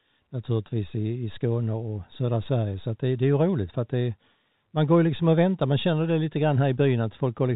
naturligtvis i, i Skåne och södra Sverige. Så det, det, är ju roligt för att det, man går ju liksom och väntar. Man känner det lite grann här i byn att folk går